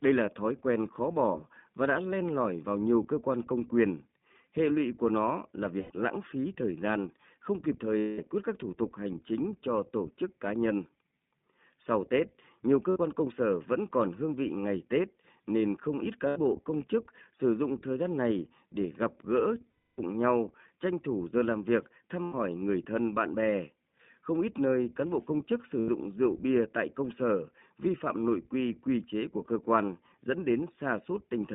Đây là thói quen khó bỏ và đã len lỏi vào nhiều cơ quan công quyền. Hệ lụy của nó là việc lãng phí thời gian, không kịp thời quyết các thủ tục hành chính cho tổ chức cá nhân. Sau Tết, nhiều cơ quan công sở vẫn còn hương vị ngày Tết, nên không ít cán bộ công chức sử dụng thời gian này để gặp gỡ, tụng nhau, tranh thủ giờ làm việc, thăm hỏi người thân bạn bè. Không ít nơi cán bộ công chức sử dụng rượu bia tại công sở, vi phạm nội quy quy chế của cơ quan, dẫn đến sa sút tinh